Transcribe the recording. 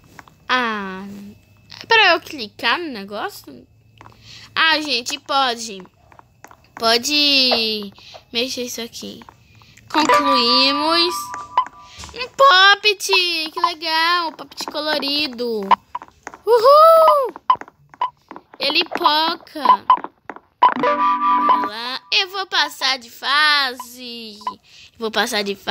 Ah, é pra eu clicar no negócio? Ah, gente, pode. Pode mexer isso aqui. Concluímos. Um poppet! Que legal! Um poppet colorido. Uhul! Ele poca. Eu vou passar de fase. vou passar de